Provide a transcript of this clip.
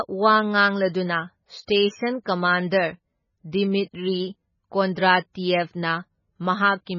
ꯋꯥ ꯉꯥꯡꯂꯗꯨꯅ station commander Dimitri ꯀꯣꯟꯗ꯭ꯔꯥꯇꯤꯌꯦꯚꯅ ꯃꯍꯥꯛꯀꯤ